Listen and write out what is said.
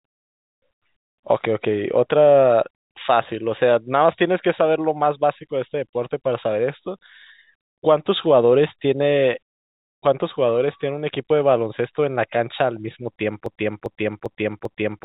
Ok, ok. Otra fácil, o sea, nada más tienes que saber lo más básico de este deporte para saber esto. ¿Cuántos jugadores tiene, cuántos jugadores tiene un equipo de baloncesto en la cancha al mismo tiempo?